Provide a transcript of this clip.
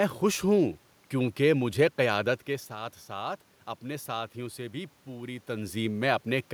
خوش ہوں کیونکہ مجھے قیادت کے ساتھ ساتھ اپنے ساتھیوں سے بھی پوری تنظیم میں اپنے